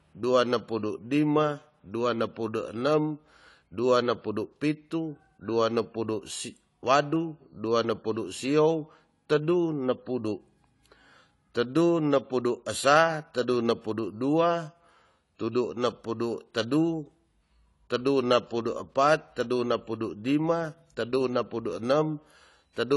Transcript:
dua nepudu dima dua nepudu enem pitu, dua nepudu wadu, dua nepudi siou tedu nepudu. tedu nepudu esa, tedu nepudu dua, tedu nepudu tedu tedu nepudu epat, tedu nepudu dima, tedu nepudu enem, tedu